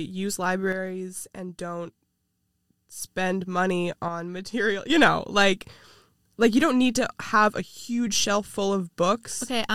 use libraries and don't spend money on material. You know, like like you don't need to have a huge shelf full of books. Okay,